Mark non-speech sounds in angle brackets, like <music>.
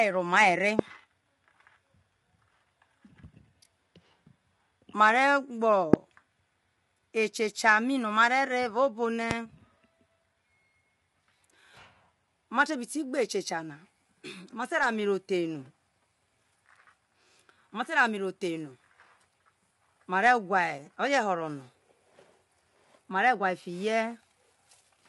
were oma ere <hesitation> ma re gbo eshesha mi ma te bi ti gbe eshesha na ma te ro ame ro the no ma te ro ame ro the no mare gwo oje horo no mare gwa fiye